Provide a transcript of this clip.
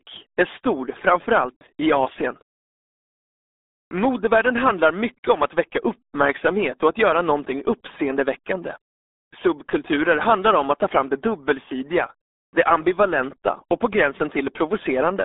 är stor framförallt i Asien. Modevärlden handlar mycket om att väcka uppmärksamhet och att göra någonting uppseendeväckande. Subkulturer handlar om att ta fram det dubbelsidiga, det ambivalenta och på gränsen till provocerande,